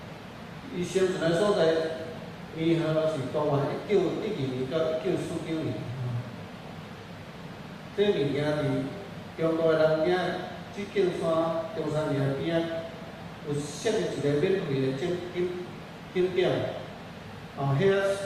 伊生做个所在，伊何落是台湾？一九一二年到一九四九年，即物件伫中国个物件，福山、中山、边仔。有设立一个免费的景景景点，啊，遐有